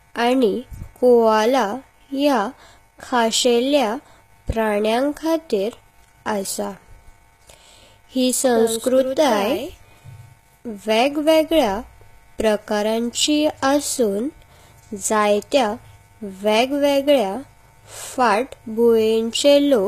आनी कोअला ह्या खासेल्या प्राण्यांकातेरी आसा। हें संस्कृतेय वेग वेगळ्या प्रकारचें आसुं जात्या वेग वेगळ्या फाटभूयेंचे